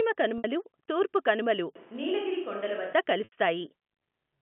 కనుమలు, తూర్పు కనుమలు నీలగిరి కొండల వద్ద కలుస్తాయి.